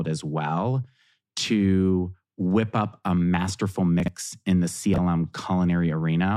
as well to whip up a masterful mix in the CLM culinary arena